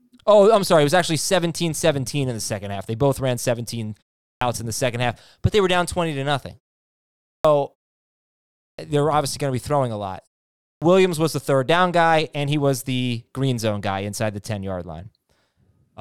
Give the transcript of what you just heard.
Oh, I'm sorry. It was actually 17 17 in the second half. They both ran 17 routes in the second half, but they were down 20 to nothing. So yeah, they're obviously going to be throwing a lot. Williams was the third down guy, and he was the green zone guy inside the 10 yard line.